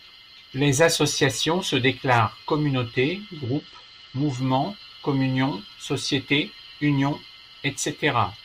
Les associations se déclarent ‘communauté’, ‘groupe’, 'mouvement’, ‘communion’, ‘société’, ‘union’, etc.